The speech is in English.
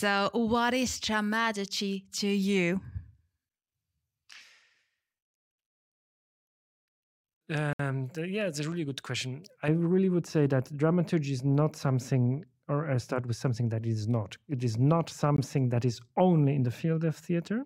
So, what is dramaturgy to you? Um, the, yeah, it's a really good question. I really would say that dramaturgy is not something, or I start with something that is not. It is not something that is only in the field of theater, mm